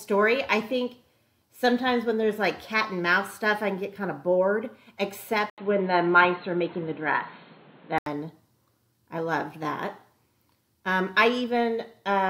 story. I think sometimes when there's like cat and mouse stuff, I can get kind of bored, except when the mice are making the dress. Then I loved that. Um, I even, uh,